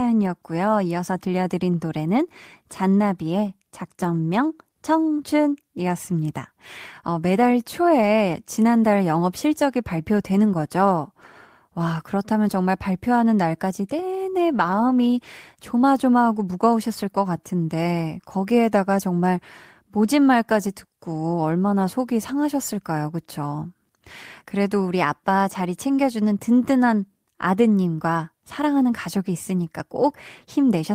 사연이었고요. 이어서 들려드린 노래는 잔나비의 작전명 청춘이었습니다. 어, 매달 초에 지난달 영업 실적이 발표되는 거죠. 와, 그렇다면 정말 발표하는 날까지 내내 마음이 조마조마하고 무거우셨을 것 같은데, 거기에다가 정말 모진말까지 듣고 얼마나 속이 상하셨을까요? 그쵸? 그래도 우리 아빠 자리 챙겨주는 든든한 아드님과 사랑하는 가족이 있으니까 꼭 힘내셨으면